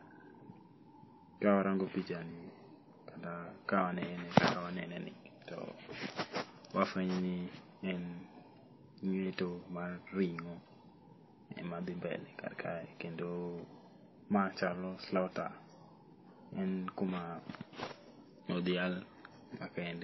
Kawarango pichani kata ka wanene kaka wanene ni wafwenyo ni en ngeto mar ringo ema dhi mbele kae, kendo ma chalo slaughter, en kuma odhial makende